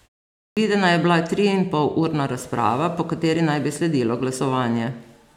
Predvidena je bila triinpolurna razprava, po kateri naj bi sledilo glasovanje.